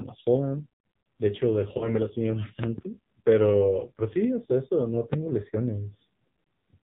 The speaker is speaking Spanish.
más joven. De hecho, de joven me las tenía bastante, pero, pero sí, hasta eso, no tengo lesiones.